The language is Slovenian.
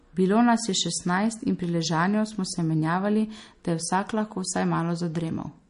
Bilo nas je šestnajst in pri ležanju smo se menjavali, da je vsak lahko vsaj malo zadremal.